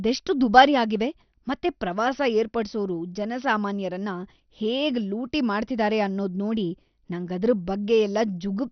ಅದೆಷ್ಟ್ ದುಬಾರಿ ಆಗಿವೆ ಮತ್ತೆ ಪ್ರವಾಸ ಏರ್ಪಡ್ಸೋರು ಜನಸಾಮಾನ್ಯರನ್ನ ಹೇಗ್ ಲೂಟಿ ಮಾಡ್ತಿದಾರೆ ಅನ್ನೋದ್‌ ನೋಡಿ ನಂಗದ್ರ್‌ ಬಗ್ಗೆಯೆಲ್ಲ ಜುಗುಪ್ಸೆ